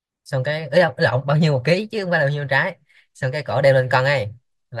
xong cái ấy là, là ông bao nhiêu một ký chứ không phải là bao nhiêu một trái xong cái cổ đeo lên cân ấy